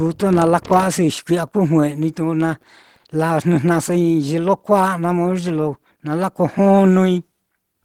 nchikutu á na lakua'asoi, xi kui'ya kuu jue'nui te ko na lajnɨjna'asoi i'i ye lo kua'a naá modo ye lo nala ko jonoi.